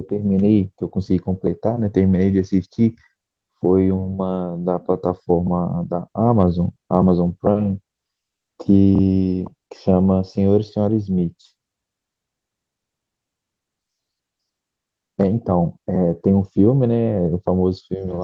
terminei, que eu consegui completar, né? Terminei de assistir, foi uma da plataforma da Amazon, Amazon Prime. que, que chama Senhor e Senhora Smith. É, então, é, tem um filme, né? O famoso filme